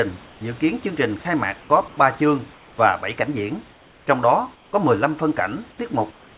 trình, dự kiến chương trình khai mạc có 3 chương và 7 cảnh diễn. Trong đó có 15 phân cảnh, tiết mục